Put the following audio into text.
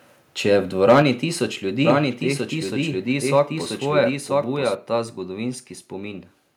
Če je v dvorani tisoč ljudi, teh tisoč ljudi vsak po svoje obuja ta zgodovinski spomin.